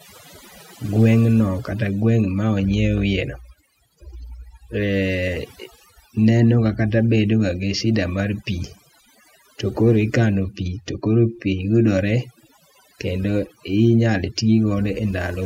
gweng'no kata gweng' ma onyieweno, eh neno ka kata bedoga gi shida mar pi to koro ikano pi to koro pi yudore kendo inyalo ti godo endalo